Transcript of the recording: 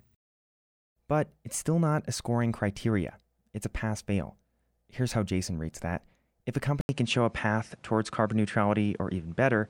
But it's still not a scoring criteria, it's a pass fail. Here's how Jason reads that if a company can show a path towards carbon neutrality or even better,